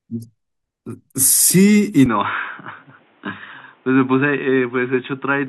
sí y no. Pues me puse, eh, pues he hecho